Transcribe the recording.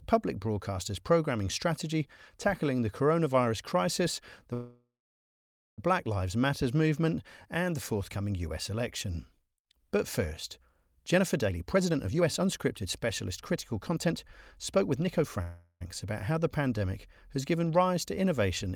public broadcaster's programming strategy, tackling the coronavirus crisis, the Black Lives Matters movement, and the forthcoming US election. But first, Jennifer Daly, president of US Unscripted Specialist Critical Content, spoke with Nico Franks about how the pandemic has given rise to innovation